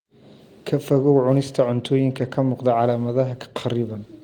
Ka fogow cunista cuntooyinka ka muuqda calaamadaha kharriban.